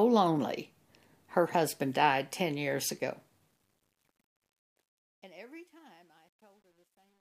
lonely. Her husband died 10 years ago. And every time I've told her the same